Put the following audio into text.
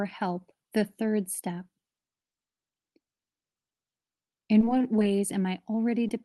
help, the third step. In what ways am I already